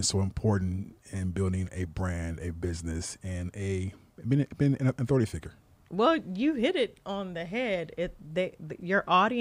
so important in building a brand, a business, and a being, being an authority figure? Well, you hit it on the head. It they, your audience,